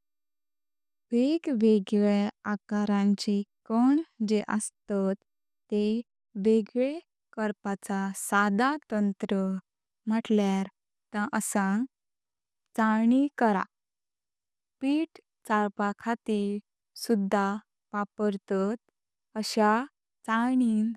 वेगवेगळ्या आकारांचे कण जे असतात तेह वेगळे करून साधा तंत्र म्हटल्यार ता असा चालणी करप। पिठ चालापा खातीर सुद्धा वापरतात अश्या चालणिन